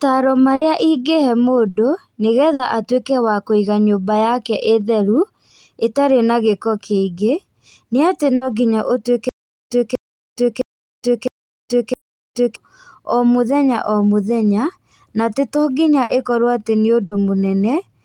Motaro marĩa ingĩhe mũndũ, nĩgetha atuĩke wa kũiga nyũmba yake ĩ theru, ĩtarĩ na gĩko kĩingĩ, nĩ atĩ nongĩnya ũtuĩke o mũthenya o mũthenya, na atĩ to nginya ĩkorwo atĩ nĩũndũ mũnene,